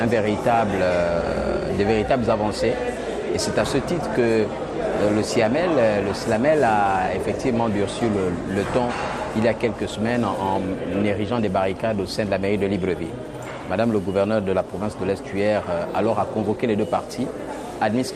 des véritables avancées. Et c'est à ce titre que euh, le siamel, euh, a effectivement durci le, temps ton il y a quelques semaines en, érigeant des barricades au sein de la mairie de Libreville. Madame le gouverneur de la province de l'Estuaire euh, alors a convoqué les deux parties, administration